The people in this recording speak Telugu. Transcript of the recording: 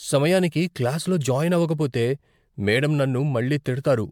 సమయానికి క్లాస్లో జాయిన్ అవకపోతే మేడమ్ నన్ను మళ్లీ తిడతారు.